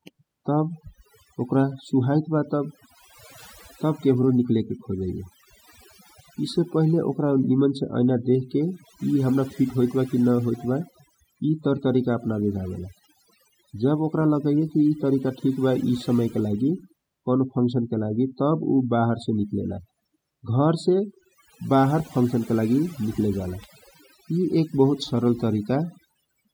न इ बहुत सरल तरिका